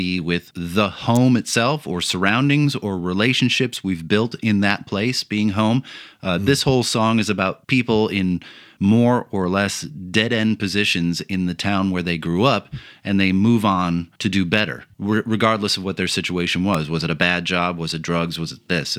be with the home itself or surroundings or relationships we've built in that place, being home. Uh, mm. This whole song is about people in more or less dead end positions in the town where they grew up and they move on to do better, re- regardless of what their situation was. Was it a bad job? Was it drugs? Was it this?